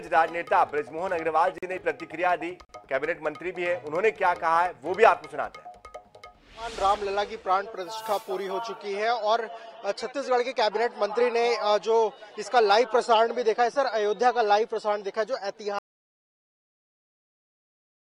राजनेता ब्रजमोहन अग्रवाल जी ने प्रतिक्रिया दी कैबिनेट मंत्री भी है उन्होंने क्या कहा है वो भी आपको सुनाते हैं रामलला की प्राण प्रतिष्ठा पूरी हो चुकी है और छत्तीसगढ़ के कैबिनेट मंत्री ने जो इसका लाइव प्रसारण भी देखा है सर अयोध्या का लाइव प्रसारण देखा जो ऐतिहासिक प्रतिष्ठा